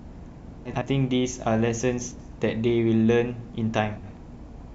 I think these are lessons that they will learn in time